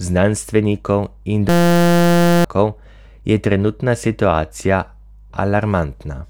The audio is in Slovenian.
znanstvenikov in strokovnjakov je trenutna situacija alarmantna.